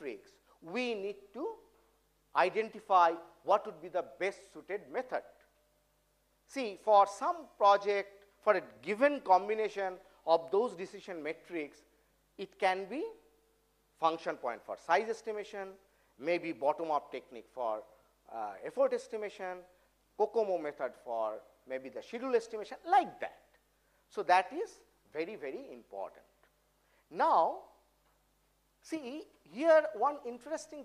matrix, we need to identify what would be the best suited method. See for some project for a given combination of those decision metrics, it can be function point for size estimation, maybe bottom up technique for uh, effort estimation, COCOMO method for maybe the schedule estimation like that. So, that is very very important. Now, see here one interesting